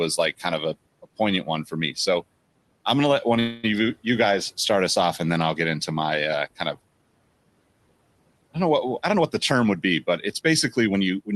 was like kind of a, a poignant one for me. So I'm going to let one of you, you guys start us off and then I'll get into my uh, kind of, I don't know what, I don't know what the term would be, but it's basically when you, when